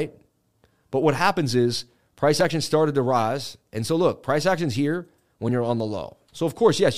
But what happens is price action started to rise. And so look, price action's here when you're on the low. So, of course, yes,